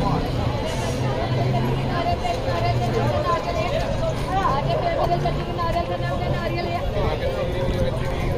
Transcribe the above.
नारियल का नाम